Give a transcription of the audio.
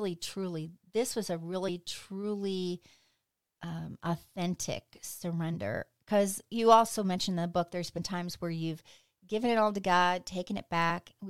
truly this was a really truly um, authentic surrender because you also mentioned in the book there's been times where you've given it all to god taken it back